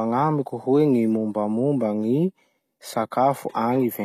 agnamiko hoe gny mombamomba gny sakafo agny